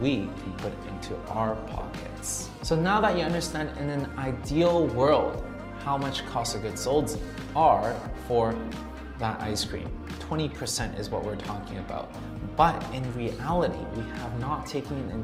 we can put into our pockets. So now that you understand in an ideal world how much cost of goods sold are for that ice cream, 20% is what we're talking about. But in reality, we have not taken